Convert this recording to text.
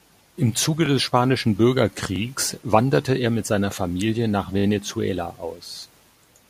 Im Zuge des Spanischen Bürgerkriegs wanderte er mit seiner Familie nach Venezuela aus.